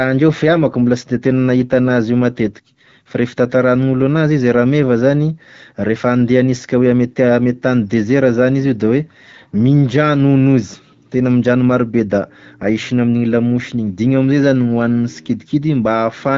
f'iaho manko sy de tena mahita an' azy io matetika fa raha e fitantaran'olo en'azy izy e rameva zany refa andeha anisika hoe andeha ame t- tany dezera zany mindrano hono izy tena mindrano marobe da ahisiny amelamosiny d'igny amizay zany gn'ohaniny sikidikidy mba ahafahany